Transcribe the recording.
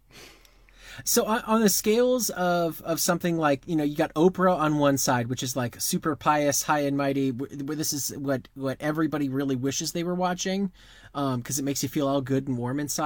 So on, on, the scales of of something like you know you got Oprah on one side, which is like super pious, high and mighty, where this is what what everybody really wishes they were watching, because um, it makes you feel all good and warm inside.